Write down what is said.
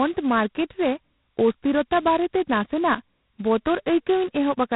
market ᱨᱮ ᱚᱥᱛᱷᱤᱨᱚᱛᱟ ᱵᱟᱨᱮᱛᱮ ᱱᱟᱥᱮᱱᱟᱜ ᱵᱚᱛᱚᱨ ᱟᱹᱭᱠᱟᱹᱣᱤᱧ ᱮᱦᱚᱵ